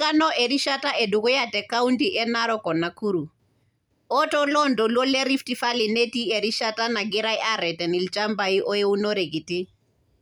enkano erishata e dukuya te kaunti e Narok o Nakuru, o too loo ntoluo le Rift netii erishata negirai aareten ilchambai o eunore kiti.